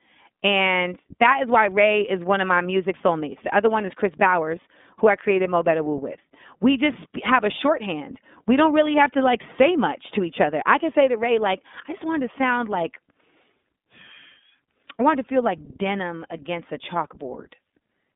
And that is why Ray is one of my music soulmates. The other one is Chris Bowers, who I created Mo Better Woo with. We just have a shorthand. We don't really have to like say much to each other. I can say to Ray, like, I just wanted to sound like, I wanted to feel like denim against a chalkboard.